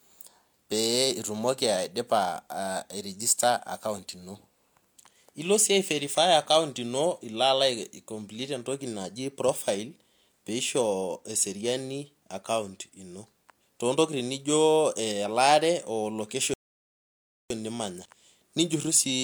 peitumiki ai register account ino ilo si ai verify account ino iko ai complete profile pisho eseriani akount ino tontokitin nijo elaare o location nimanya nijuruu si